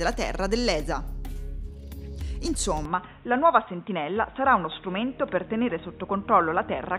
della Terra dell'ESA. Insomma, la nuova sentinella sarà uno strumento per tenere sotto controllo la Terra